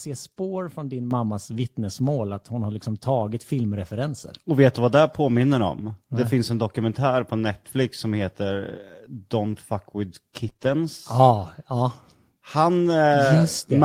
se spår från din mammas vittnesmål, att hon har liksom tagit filmreferenser. Och vet du vad det påminner om? Nej. Det finns en dokumentär på Netflix som heter eh, Don't fuck with kittens. Ja, ja. Han, eh,